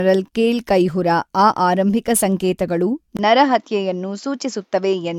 general Kale Kayihura ಆ ಆರಂಭಿಕ ಸಂಕೇತಗಳು "ನರಹತ್ಯೆ"ಯನ್ನು ಸೂಚಿಸುತ್ತವೆ